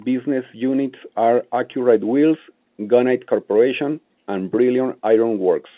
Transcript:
business units are Accuride Wheels, Gunite Corporation, and Brillion Iron Works.